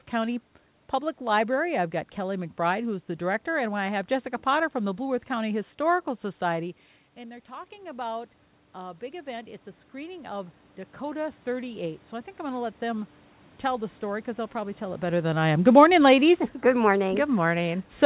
County Public Library. I've got Kelly McBride, who's the director, and I have Jessica Potter from the Blue Earth County Historical Society, and they're talking about a big event. It's a screening of Dakota 38. So I think I'm going to let them tell the story because they'll probably tell it better than I am. Good morning, ladies. Good morning. Good morning. So,